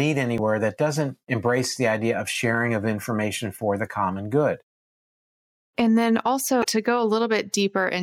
lead anywhere, that doesn't embrace the idea of sharing of information for the common good. And then also to go a little bit deeper